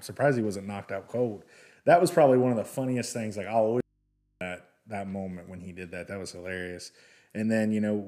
surprised he wasn't knocked out cold. That was probably one of the funniest things. Like I'll always that that moment when he did that. That was hilarious. And then you know,